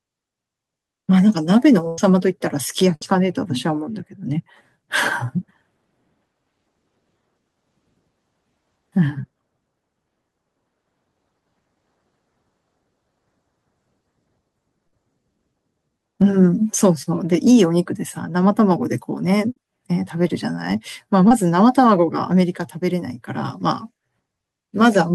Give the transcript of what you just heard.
まあなんか鍋の王様と言ったらすき焼きかねえと私は思うんだけどね。うん、そうそう。で、いいお肉でさ、生卵でこうね、えー食べるじゃないまあ、まず生卵がアメリカ食べれないから、まあ、まずあん